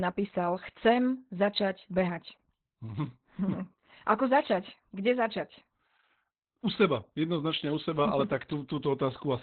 napísal, chcem začať behať. Ako začať? Kde začať? U seba, jednoznačne u seba, ale tak tú, túto otázku